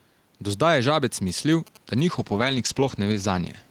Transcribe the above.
Do zdaj je Žabec mislil, da njihov poveljnik sploh ne ve zanje.